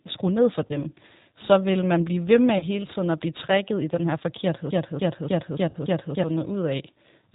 skrue ned for dem, så vil man blive ved med hele tiden at blive trækket i den her forkerthedsfølelse, fundet ud af,